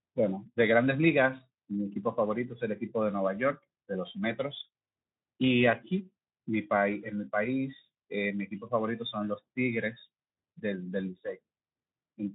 Bueno, de grandes ligas, mi equipo favorito es el equipo de Nueva York, de los Metros Y aquí, mi país, en mi país, eh, mi equipo favorito son los Tigres del, del Licey.